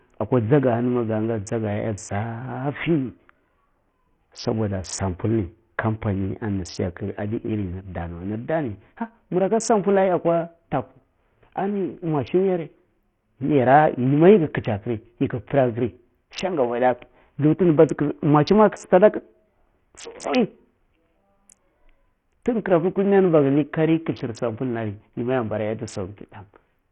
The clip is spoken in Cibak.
akwa jiga garahani ma ka nga dsagheh ga ngati weh dsageh ah iya zafi soboda sanbul ni company ani siyarkir ani irin ni da ni weh, nir da ni ha mura ka sanbul ai akwa ndaku ani moshum yare yara yima ji ki kichi akiri ka pira kin san gabadaya intu ni bagi moshum ma ti gi kira pi ba gi ni kari sabulu ni yima yan para iyati